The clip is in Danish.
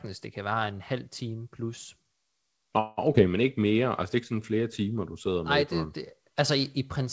det kan være en halv time plus. Ah, okay, men ikke mere. Altså det er ikke sådan flere timer, du sidder med. Nej, det, det, altså i, i